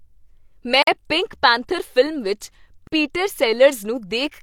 ਮੈਂ Pink Panther film ਵਿੱਚ Peter Sellers ਨੂੰ ਦੇਖ